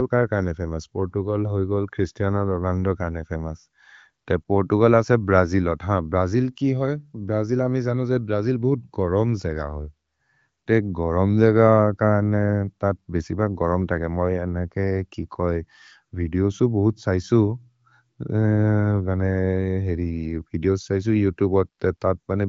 कने famous?. Portugal होइ गोल् छ्रिस्तिअनो रोलन्दो कने फ्ēमस्?। ते पोर्तुगल् असे भ्रजिलोत्। ह, भ्रजिल् कि होइ?। भ्रजिल् अमे जनो जे भ्रजिल् बुत् गरम् जेग होइ। ते गरम् जेग कने?। तत् बेसिबक् गरम् तके मै अनके कि खोइ। विदेओसु बुत् सैसु। गने हेरि, विदेओसु सैसु योउतुबे अते। तत् बने